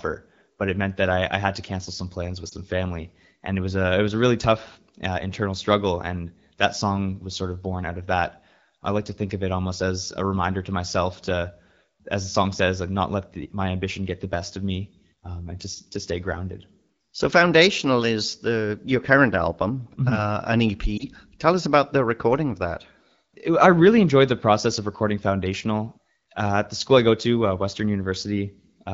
offer, but it meant that I, I had to cancel some plans with some family, and it was a it was a really tough uh, internal struggle, and that song was sort of born out of that. I like to think of it almost as a reminder to myself to, as the song says, like not let the, my ambition get the best of me, um, and to to stay grounded. So Foundational is the your current album, mm-hmm. uh, an EP. Tell us about the recording of that. I really enjoyed the process of recording Foundational. Uh, at the school I go to, uh, Western University,